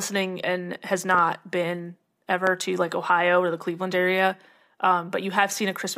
listening and has not been ever to like Ohio or the Cleveland area, um, but you have seen a Christmas